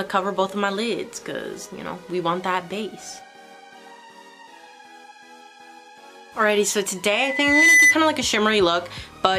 cover both of my lids because you know we want that base Alrighty, so today I think I'm going to do kind of like a shimmery look, but